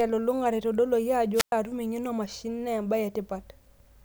telulung'ata eitodoluaki aajo aatum eng'eno oomshinini, na embe etipat.